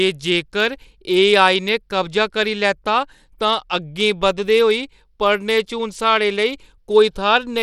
जेकर एआई ने कब्जा करी लैता तां अग्गें बधदे होई पढ़ाने च हून साढ़े लेई कोई थाह्‌र